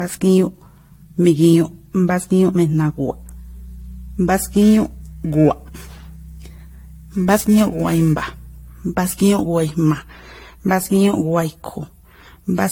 skíñúꞌ migiñuꞌ, mbá skíñúꞌ mejnagu̱wa̱ꞌ, mbá skíñúꞌ gu̱wa̱ꞌ, mbá skíñúꞌ gu̱wa̱ꞌ i̱mba̱, mbá skíñúꞌ gu̱wa̱ꞌ i̱jma̱, mbá skíñúꞌ gu̱wa̱ꞌ i̱khu̱, mbá